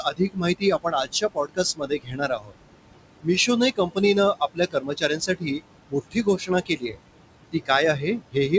अधिक माहिती आपण आजच्या पॉडकास्टमध्ये घेणार आहोत मिशोने कंपनीनं आपल्या कर्मचाऱ्यांसाठी मोठी घोषणा केली आहे ती काय आहे हेही आपण